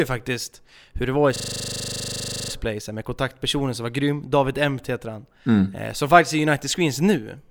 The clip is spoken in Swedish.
ju faktiskt hur det var i Splay med kontaktpersonen som var grym, David Emt heter han. Mm. som faktiskt är United Screens nu.